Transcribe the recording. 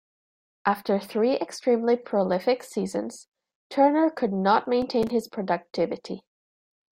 After three extremely prolific seasons, Turner could not maintain his productivity.